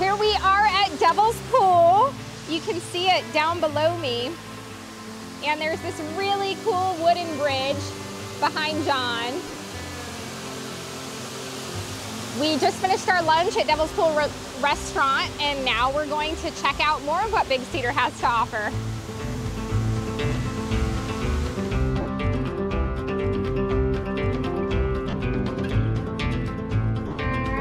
Devil's Pool. You can see it down below me. And there's this really cool wooden bridge behind John. We just finished our lunch at Devil's Pool Re Restaurant and now we're going to check out more of what Big Cedar has to offer.